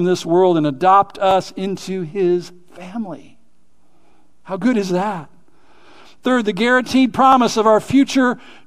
this world and adopt us into his family. How good is that? Third, the guaranteed promise of our future